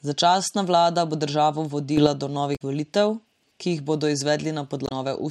Začasna vlada bo državo vodila do novih volitev, ki jih bodo izvedli na podlagi nove